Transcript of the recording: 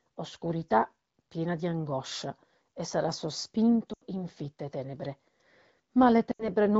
oscurità piena di angoscia e sarà sospinto in fitte tenebre ma le tenebre non